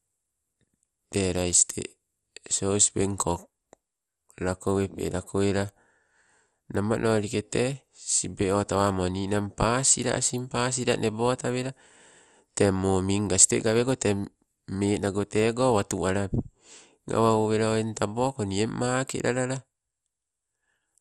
te rais te sospenko lakowepe, lakowela namanolike te, sibe otawamo, ninnan pasila asin, pasila nebotawela tee moo mingas, te gaweko te menago tego watu alape, eng awa owela o eng tabo koni, eng maake lalala,